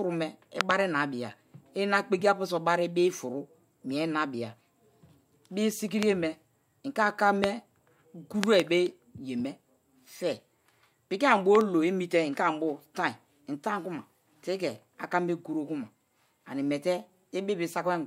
furu me ibari na-a biya ina kpeki apu so bari na-a biye. Bi̱ sikiri ye me, in ke akame grow be ye me fe. Inke ani bo olo omi te inke anibio tan, i̱ tan kuma i̱ ke̱ aka me̱ grow kuma animie te ibibi sakimengba